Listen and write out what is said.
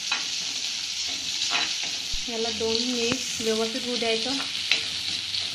याला दोन मिनिट व्यवस्थित होऊ द्यायचं